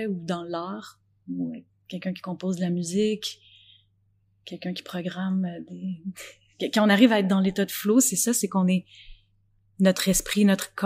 ou dans l'art, ou euh, quelqu'un qui compose de la musique, quelqu'un qui programme euh, des... Quand on arrive à être dans l'état de flow, c'est ça, c'est qu'on est notre esprit, notre